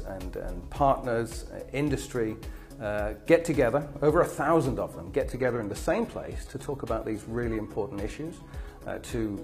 and, and partners, uh, industry, uh, get together, over a thousand of them, get together in the same place to talk about these really important issues, uh, to